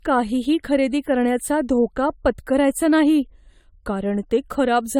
काहीही खरेदी करण्याचा धोका पत्करायचा नाही कारण ते खराब